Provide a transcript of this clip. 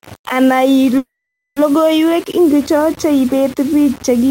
Ana ii logoywek ingocho che ibetibiich che